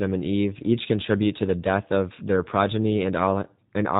and Eve each contribute to the death of their progeny and all and